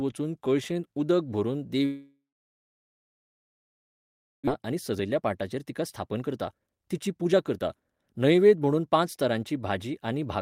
वचून कळशेंत उदक भरून देवीक आनी सजयल्ल्या पाटाचेर तिका स्थापन करता. तिजी पुजा करता. नेवैद म्हूण पांच तरांची भाजी आनी